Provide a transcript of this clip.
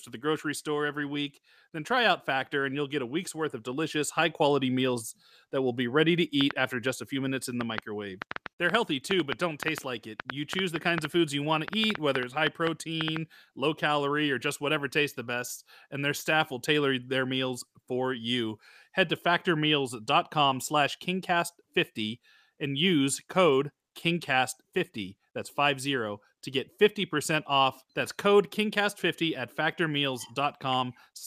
to the grocery store every week, then try out Factor and you'll get a week's worth of delicious, high quality meals that will be ready to eat after just a few minutes in the microwave they're healthy too, but don't taste like it. You choose the kinds of foods you want to eat, whether it's high protein, low calorie, or just whatever tastes the best, and their staff will tailor their meals for you. Head to factormeals.com slash kingcast50 and use code kingcast50. That's 50 to get 50% off. That's code kingcast50 at factormeals.com